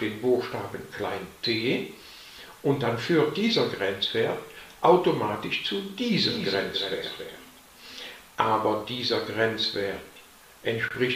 den Buchstaben klein t und dann führt dieser Grenzwert automatisch zu diesem Grenzwert. Aber dieser Grenzwert entspricht